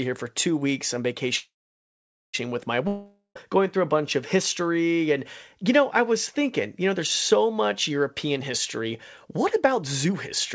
here for two weeks. I'm vacationing with my wife, going through a bunch of history. And, you know, I was thinking, you know, there's so much European history. What about zoo history? What about